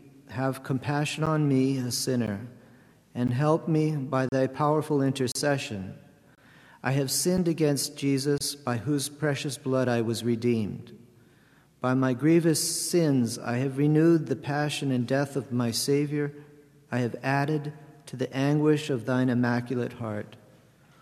Have compassion on me, a sinner, and help me by thy powerful intercession I have sinned against Jesus, by whose precious blood I was redeemed. By my grievous sins, I have renewed the passion and death of my Savior. I have added to the anguish of thine immaculate heart.